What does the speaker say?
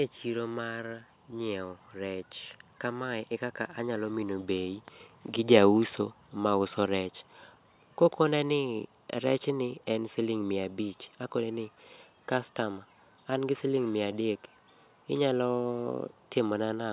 e chiro mar nyiew rech ka ma ekaka anya mino bei gi ja uso ma uso rech. Ka okona ni rech en siling mia abich to akone ni kastama an gi siling mia adek inyalo timo na